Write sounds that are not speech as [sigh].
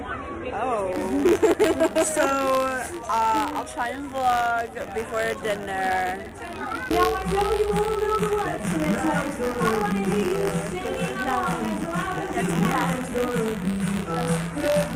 oh. [laughs] so, uh, I'll try and vlog before dinner. Hey,